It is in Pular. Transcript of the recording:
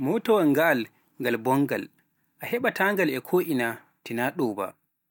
Motawal ngaal ngal bongal, hebɓta ngal to toye tina ɗoo ba.